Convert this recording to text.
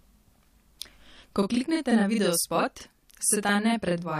Ko kliknete na videospot, se ta ne predvaja.